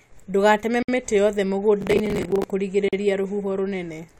Ndũgateme mĩtĩ yothe mũgundainĩ nĩguo kũgirĩrĩria rũhuho rũnene.